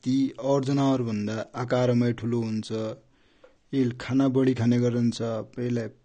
और जनावर भन्दा आकार माइ ठुलो हुन्छ, यैले खाना बडी खाने गरन्छ,